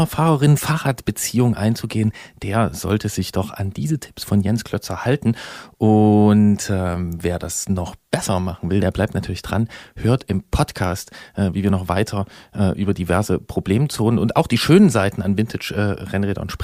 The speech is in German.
Fahrerin, Fahrradbeziehung einzugehen, der sollte sich doch an diese Tipps von Jens Klötzer halten. Und ähm, wer das noch besser machen will, der bleibt natürlich dran, hört im Podcast, äh, wie wir noch weiter äh, über diverse Problemzonen und auch die schönen Seiten an Vintage-Rennrädern äh,